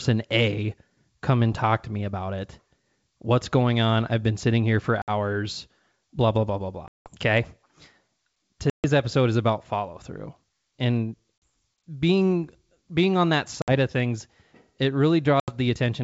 A come and talk to me about it? What's going on? I've been sitting here for hours, blah, blah, blah, blah, blah. Okay. Today's episode is about follow through and being being on that side of things it really draws the attention